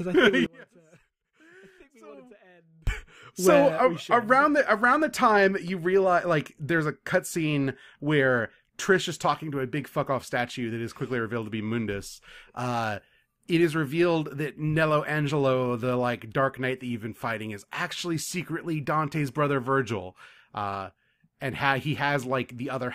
I think we wanted to. I think we so, wanted to end. so around the around the time you realize, like, there's a cutscene where Trish is talking to a big fuck off statue that is quickly revealed to be Mundus. Uh, it is revealed that Nelo Angelo, the like Dark Knight that you've been fighting, is actually secretly Dante's brother Virgil. Uh, and he has like the other